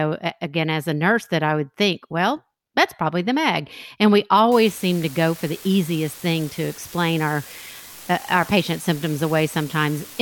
know, again, as a nurse, that I would think, well, that's probably the mag. And we always seem to go for the easiest thing to explain our uh, our patient symptoms away sometimes